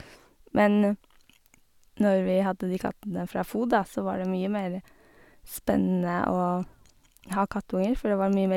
Men når vi hadde de kattene fra FOD da, så var det mye mer spennende å ha kattunger, for de var det mye mer